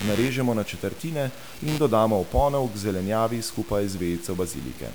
narežemo na četrtine in dodamo v ponev k zelenjavi skupaj z vejico bazilike.